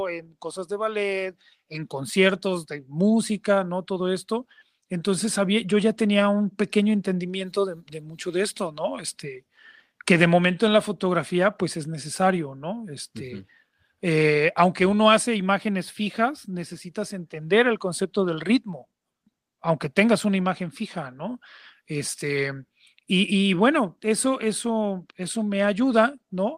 en cosas de ballet, en conciertos de música, ¿no? Todo esto. Entonces había, yo ya tenía un pequeño entendimiento de, mucho de esto, ¿no? Este, que de momento en la fotografía, pues es necesario, ¿no? Este. Eh, aunque uno hace imágenes fijas, necesitas entender el concepto del ritmo, aunque tengas una imagen fija, ¿no? Este, y, bueno, eso, eso, eso me ayuda, ¿no?